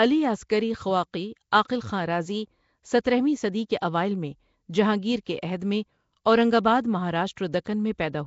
علی عسکری خواقی عاقل خاں رازی ؔسترہویں صدی کے اوائل میں جہانگیر کے عہد میں اورنگ آباد مہاراشٹر دکن میں پیدا